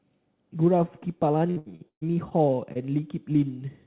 Gaurav Kripalani Amy Khor and Lee Kip Lin